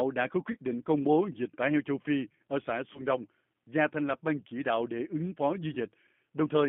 đã có quyết định công bố dịch tả heo châu Phi ở xã Xuân Đông và thành lập ban chỉ đạo để ứng phó di dịch, đồng thời